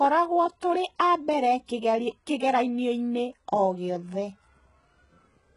Twakoragwo tũrĩ a mbere kĩgeranio-inĩ o gĩothe.